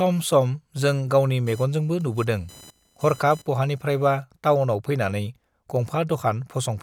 सम सम जों गावनि मेगनजोंबो नुबोदों हर्खाब बहानिफ्रायबा टाउनाव फैनानै गंफा दखान फसंफैयो